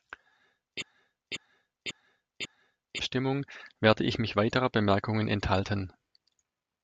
In Abstimmung werde ich mich weiterer Bemerkungen enthalten.